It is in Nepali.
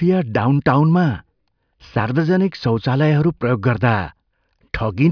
डाउनटाउनमा सार्वजनिक शौचालयहरू प्रयोग गर्दा